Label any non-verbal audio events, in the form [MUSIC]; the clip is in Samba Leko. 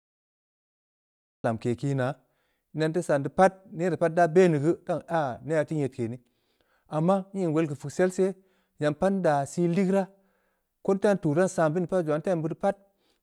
lamke kiina, ina nteu san deu pat, nere pat da ben ni geu da baan [HESITATION] neyha teu nyedke neh, amma nying wol keu puksel seh, nyam geu pat nying wol keu puksellaa, ko nte ran tuu dan san bini pat, zong aah nteu nyem beurii pat,